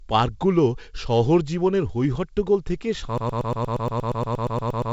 পার্কগুলো শহর জীবনের হইহট্টগোল থেকে